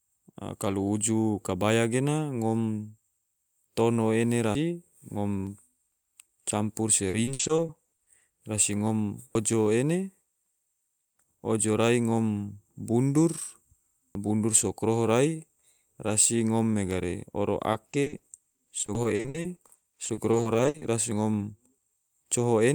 Kalo uju kabaya gena ngom tono ene rasi, ngom campur se rinso, rasi ngom ojo ene, ojo rai ngom bundur, bundur so koroho rai, rasi ngom oro ake, so koroho ene, so koroho rai rasi ngom coho